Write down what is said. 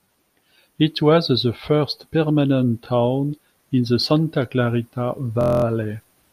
It was the first permanent town in the Santa Clarita Valley.